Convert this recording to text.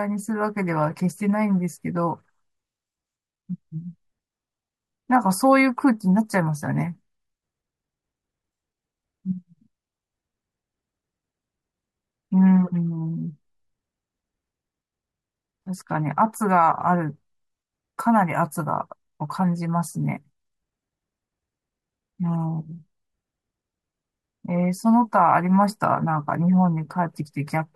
にするわけでは決してないんですけど、うんなんかそういう空気になっちゃいますよね。うん、うん確かに圧がある、かなり圧がを感じますね。うん、えーその他ありましたなんか日本に帰ってきてギャッ